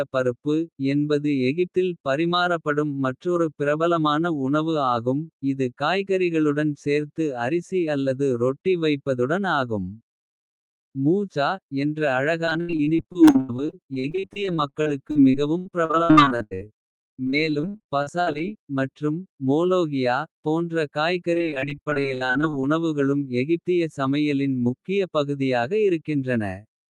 பருப்பு என்பது எகிப்தில் பரிமாறப்படும். மற்றொரு பிரபலமான உணவு ஆகும் இது காய்கறிகளுடன். சேர்த்து அரிசி அல்லது ரொட்டி வைப்பதுடன் ஆகும் மூசா. என்ற அழகான இனிப்பு உணவு எகிப்திய மக்களுக்கு. மிகவும் பிரபலமானது மேலும் பசாலி மற்றும். மோலோகியா போன்ற காய்கறி அடிப்படையிலான. உணவுகளும் எகிப்திய சமையலின் முக்கிய பகுதியாக இருக்கின்றன.